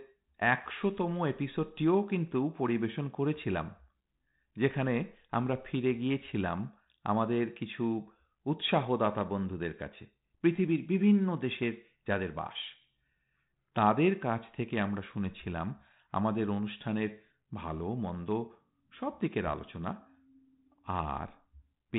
একশোতম এপিসোডটিও কিন্তু পরিবেশন করেছিলাম যেখানে আমরা ফিরে গিয়েছিলাম আমাদের কিছু উৎসাহদাতা বন্ধুদের কাছে পৃথিবীর বিভিন্ন দেশের যাদের বাস তাদের কাছ থেকে আমরা শুনেছিলাম আমাদের অনুষ্ঠানের ভালো মন্দ সব দিকের আলোচনা আর